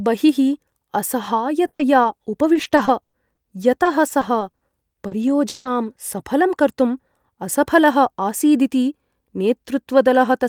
बहिः असहायतया उपविष्टः, यतः सः परियोजनां सफलं कर्तुं असफलः आसीदिति नेतृत्वदलः